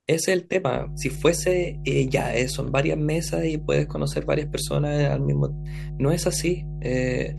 Ese es el tema. Si fuese, eh, ya, eh, son varias mesas y puedes conocer varias personas al mismo... No es así. Eh,